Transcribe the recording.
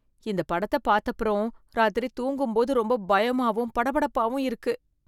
இந்த படத்தை பார்த்தப்புறம், ராத்திரி தூங்கும்போது ரொம்ப பயமாவும் படபடப்பாவும் இருக்கு.